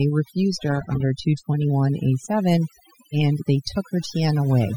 refused her under 221A7 and they took her TN away